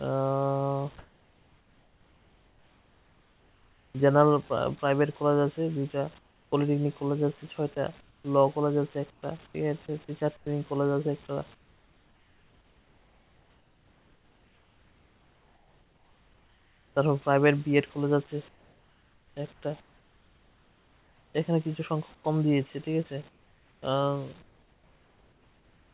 general private college আছে দুইটা polytechnic college আছে ছয়টা ল কলেজ আছে একটা ঠিক আছে টিচার ট্রেনিং কলেজ আছে একটা তারপর প্রাইভেট বিএড কলেজ আছে একটা এখানে কিছু সংখ্যক কম দিয়েছে ঠিক আছে